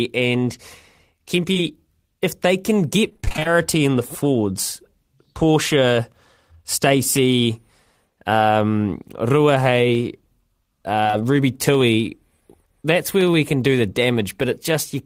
And Kempi, if they can get parity in the forwards, Portia, Stacey, um, Ruahei, uh, Ruby Tui, that's where we can do the damage, but it just you can't